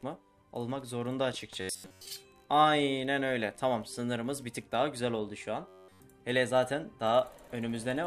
mı? olmak zorunda açıkçası. Aynen öyle. Tamam sınırımız bir tık daha güzel oldu şu an. Hele zaten daha önümüzde ne